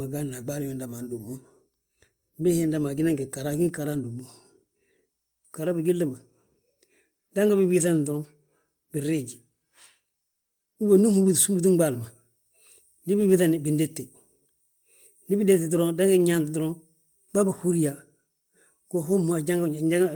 gaadni a ɓaale wiinda ma handommu. Mbii hiinda agí ngi ghara, agí ngi ghara handommu. Ghara bigilli ma, dango bibiiŧani doroŋ binriiji, uben ndi nhubuti bsúmbuutin ɓaali ma. Ndi bi biiŧani bindétte, ndi bidétti doroŋ dango inyaanti doroŋ, bà beg húri yaa,